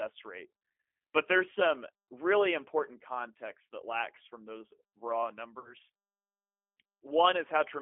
rate. But there's some really important context that lacks from those raw numbers. One is how